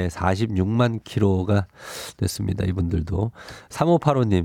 46만 키로가 됐습니다. 이분들도. 3585님,